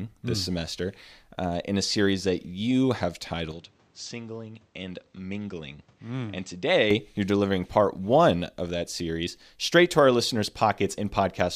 this mm. semester uh, in a series that you have titled Singling and Mingling. Mm. And today, you're delivering part one of that series straight to our listeners' pockets in podcast